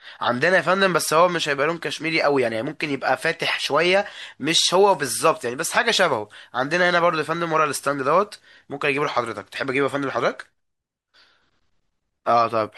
عندنا يا فندم بس هو مش هيبقى لون كشميري قوي يعني ممكن يبقى فاتح شويه مش هو بالظبط يعني بس حاجه شبهه عندنا هنا برضه يا فندم ورا الستاند دوت ممكن اجيبه لحضرتك تحب اجيبه يا فندم لحضرتك اه طيب